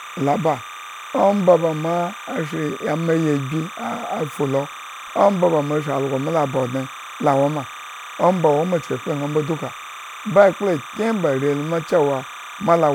la ba, omba ba ma shri ama yi agbi afu lo, omba ba mo shri algo mi aba odne la wo ma. omba wo ma chuku ekpla ñaa duka ba ekpla kyen ba ari lu mu cewa ma la